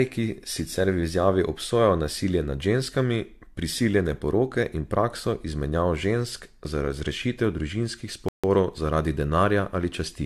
sicer v izjavi obsojajo nasilje nad ženskami, prisiljene poroke in prakso izmenjave žensk za razrešitev družinskih sporov zaradi denarja ali časti.